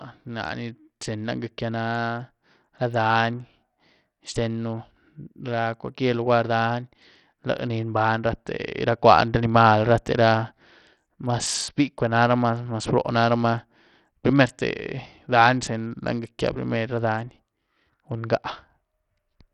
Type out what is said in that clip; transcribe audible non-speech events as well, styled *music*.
na ni *unintelligible* rzeny lanyí g'yec'gia na ra dany xtenën, ra cualquier luguary dany, líe ni mbany rate ra cuàn, ra anímahl, rate ra, maz bicwé naramaa, maz broó naramaa, primer te ra dany rzeny lanyí g'yec'gia, primer ra dany cun n'ga.